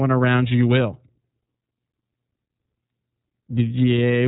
around you will. Yeah,